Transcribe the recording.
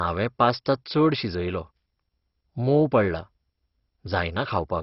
हांवें पास्ता चड शिजयलो, मोव पडला, जायना खावपाक.